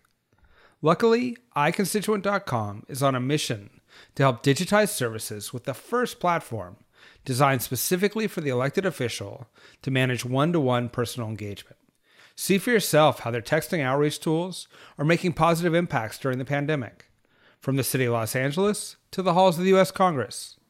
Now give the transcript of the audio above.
Luckily, iConstituent.com is on a mission to help digitize services with the first platform designed specifically for the elected official to manage one to one personal engagement. See for yourself how their texting outreach tools are making positive impacts during the pandemic, from the city of Los Angeles to the halls of the U.S. Congress.